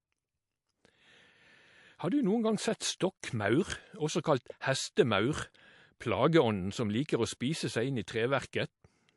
Har du noen gang sett stokkmaur, også kalt hestemaur, plageånden som liker å spise seg inn i treverket?